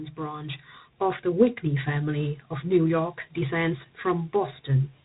branch of the Whitney family of New York descends from Boston.